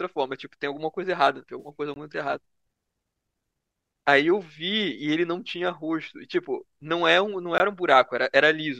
outra forma. Tipo, tem alguma coisa errada, tem alguma coisa muito errada. Aí eu vi e ele não tinha rosto. E, tipo, não é um, não era um buraco, era, era liso,